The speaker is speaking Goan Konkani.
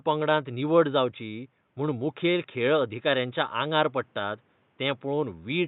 पंगडांत निवड जावची म्हूण मुखेल खेळ अधिकाऱ्यांच्या आंगार पडटात, तें पळोवन वीट